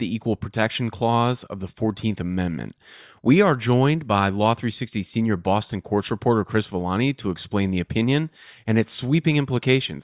the Equal Protection Clause of the 14th Amendment. We are joined by Law 360 senior Boston courts reporter Chris Villani to explain the opinion and its sweeping implications.